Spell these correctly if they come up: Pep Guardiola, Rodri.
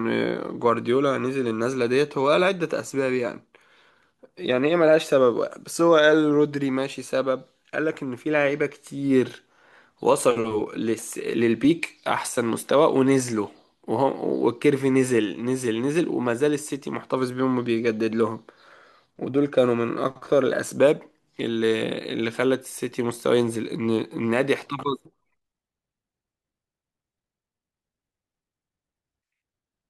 ان جوارديولا نزل النزله ديت هو قال عده اسباب يعني يعني ايه ملهاش سبب واحد، بس هو قال رودري ماشي سبب قال لك ان في لعيبه كتير وصلوا للس... للبيك احسن مستوى ونزلوا وهم والكيرف نزل نزل نزل وما زال السيتي محتفظ بيهم وبيجدد لهم ودول كانوا من اكتر الاسباب اللي اللي خلت السيتي مستواه ينزل ان النادي احتفظ